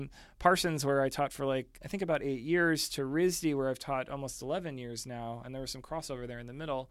Parsons where I taught for like I think about eight years to RISD where I've taught almost eleven years now, and there was some crossover there in the middle.